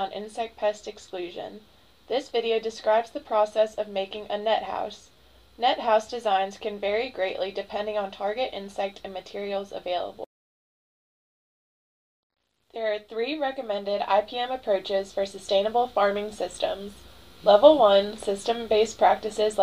on insect pest exclusion. This video describes the process of making a net house. Net house designs can vary greatly depending on target insect and materials available. There are three recommended IPM approaches for sustainable farming systems. Level 1, system-based practices